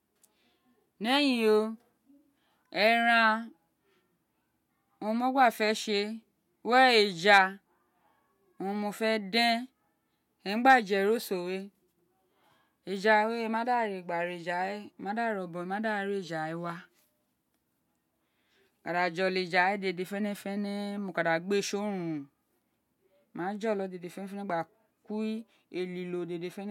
eyim to eran owun mo gbafe esi éè wers eja oun mo fe den owunmu gba jè eroso we eja we listing de ré gbe re eja we emp ms de obon mo rain ire wa mo los de joto ga we dede fénèfénè mo ka da ghe tsi ni orurun ma joto dédè fénèfénè gba kuwi elilo